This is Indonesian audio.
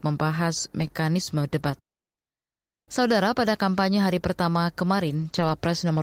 membahas mekanisme debat. Saudara, pada kampanye hari pertama kemarin, cawapres nomor